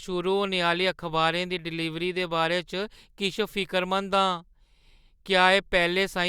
शुरू होने आह्‌ली अखबारें दी डलीवरी दे बारे च किश फिकरमंद आं। क्या एह् पैह्‌लें साहीं